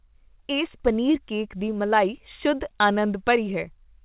ਇਸ ਪਨੀਰਕੇਕ ਦੀ ਮਲਾਈ ਸ਼ੁੱਧ ਅਨੰਦ ਭਰੀ ਹੈ।